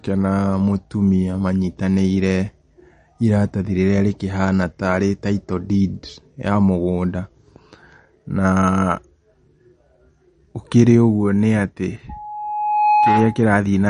na mũtumia manyitanĩire iratathi rĩrĩa rĩkĩhana ta Title Deed ya mũgũnda. Na gũkĩrĩ ũguo nĩ atĩ, kĩrĩa kĩrathiĩ